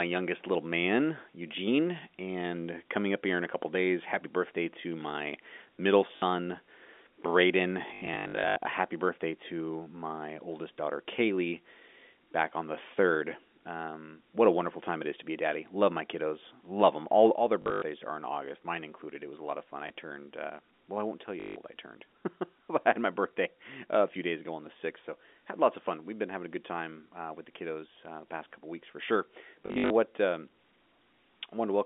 youngest little man, Eugene. And coming up here in a couple days, happy birthday to my middle son, Braden. And uh, a happy birthday to my oldest daughter, Kaylee, back on the 3rd. Um, what a wonderful time it is to be a daddy. Love my kiddos. Love them. All, all their birthdays are in August, mine included. It was a lot of fun. I turned, uh, well, I won't tell you old I turned. I had my birthday uh, a few days ago on the 6th. So had lots of fun. We've been having a good time uh, with the kiddos uh, the past couple weeks for sure. But you know what? Um, I want to welcome